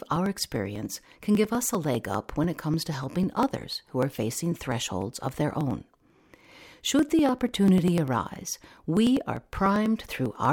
our experience can give us a leg up when it comes to helping others who are facing thresholds of their own. Should the opportunity arise, we are primed through our